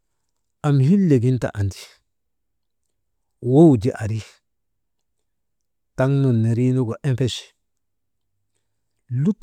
Am hillegin andi, wow ari taŋnun nerinugu embechi, lutok